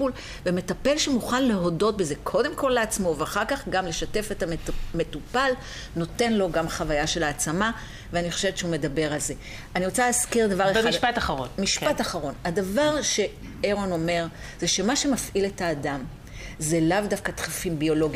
ומטפל שמוכן להודות בזה, קודם כל לעצמו, ואחר כך גם לשתף את המטופל, נותן לו גם חוויה של העצמה, ואני חושבת שהוא מדבר על זה. אני רוצה להזכיר דבר אחד... במשפט אחרון. משפט כן. אחרון. הדבר שאירון אומר, זה שמה שמפעיל את האדם, זה לאו דווקא דחפים ביולוגיים